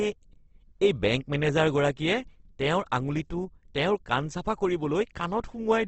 এই বেংক মেনেজাৰগৰাকীয়ে তেওঁৰ আঙুলিটো তেওঁৰ কাণ চাফা কৰিবলৈ কাণত সুমুৱাই